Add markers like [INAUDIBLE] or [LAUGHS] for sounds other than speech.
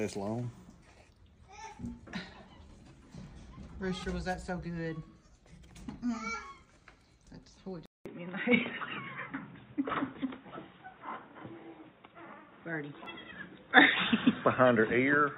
long. Rooster, was that so good? Mm That's, oh, it just hit me in the [LAUGHS] head. Birdie. Birdie. It's behind her ear.